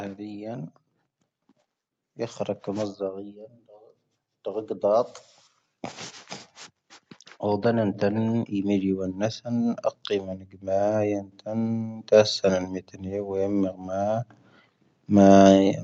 ⵡⴰⵍⴰⵀⵉⴱⵉⵢⵢⴰⵏ ⵜⴰⴳⴱⵉⴱⴰⵜ ⵡⴰⴳⴰⵏ ⵜⴰⵏ ⵉⵎⵉⴷⴰⵏⵉ ⵡⴰⵏⵏⴰ ⵙⴰⵏ ⵜⴰⵙⵙⴰⵏ ⵡⴰⵢⵉⵏⵏⴰⵏⵎⵎⴰ ⵡⴰ ⴰⵇⵉⵎⴰⵏⵢⵉⴻⵏ